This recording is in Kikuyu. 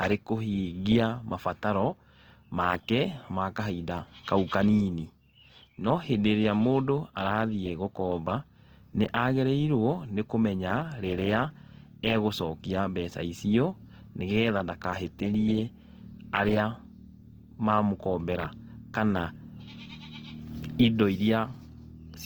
harĩ kũhingia mabataro make ma kahinda kau kanini. No hĩndĩ ĩrĩa mũndũ arathiĩ gũkomba nĩ agĩrĩirwo nĩ kũmenya rĩrĩa e gũcokia mbeca icio nĩgetha ndakahĩtĩrie arĩa mamũkombera kana indo iria